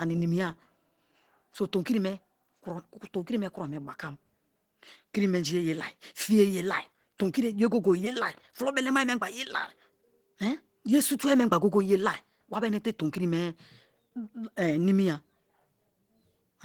tomikirime kuro me bakam, kiri menjiye ye lai, fiye ye lai, fiye ye leri, tomikiri ye go-ye-go-ye lai fulo belema ye mengba ye lai ye suku ayi me gba go-ye-go ye lai. Wabari inete tomikirime nimiya